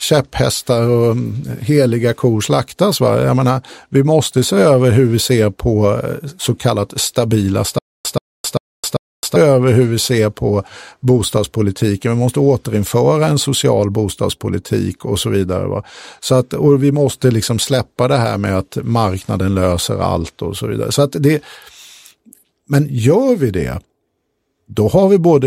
käpphästar och mm, heliga kor slaktas. Va? Jag menar, vi måste se över hur vi ser på eh, så kallat stabila över hur vi ser på bostadspolitiken. Vi måste återinföra en social bostadspolitik och så vidare. Va? Så att, och vi måste liksom släppa det här med att marknaden löser allt och så vidare. Så att det, men gör vi det, då har vi både